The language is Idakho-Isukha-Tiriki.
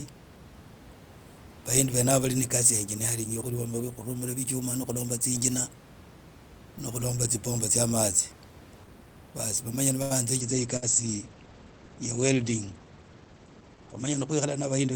bahindi bene yaba bali ne ikasi ya engineering ya khulomba bichuma no khulomba tsinjina no khulomba tsipombo tsya matsi baas bamanya ni banzitsiza ikasi ya welding kwamanya ni kwikahala na bahindi